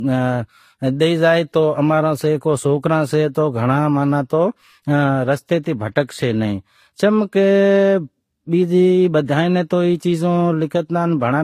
اے، ایئں ناں علاوا بیزی وات ای سئے کہ